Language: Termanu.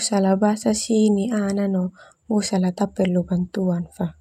Busa basas hi ni'iana no busa la ta perlu bantuan fa.